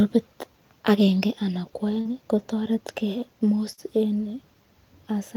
kurupit akenge ,anan ko aeng kotaret ken mostly